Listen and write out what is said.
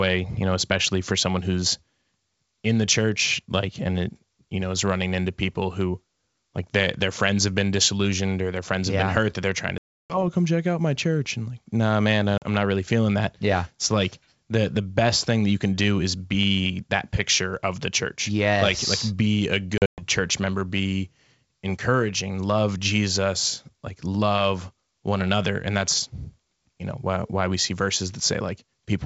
takeaway, you know, especially for someone who's in the church, like, and it you know is running into people who like their their friends have been disillusioned or their friends have yeah. been hurt that they're trying to come check out my church and like, nah, man, I'm not really feeling that. Yeah, it's like the the best thing that you can do is be that picture of the church. yeah like like be a good church member, be encouraging, love Jesus, like love one another, and that's you know why why we see verses that say like people